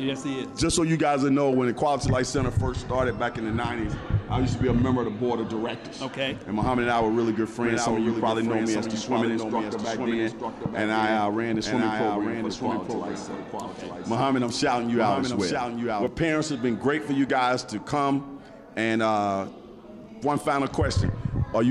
Yes, he is. Just so you guys know, when the Quality Life Center first started back in the 90s, I used to be a member of the board of directors. Okay. And Muhammad and I were really good friends. Some of you probably know me as the swimming instructor back then, and I uh, ran the swimming program for the Quality Life Center. Okay. Muhammad, I'm shouting you out as well. Well, parents, it's been great for you guys to come. And uh, one final question: Are you